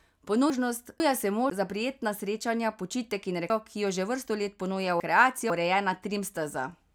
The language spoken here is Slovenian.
Ponuja se možnost za prijetna srečanja, počitek in rekreacijo, ki jo že vrsto let ponuja urejena trim steza.